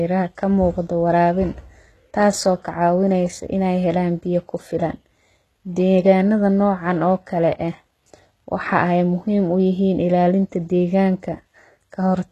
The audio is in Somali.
hareeraha ka muqda waraabin taaso kacawinayso inay helan biyo ku filan. Deeganada noocan oo kale eh waxaa ay muhiim u yihiin ilaalinta deeganka kahortaga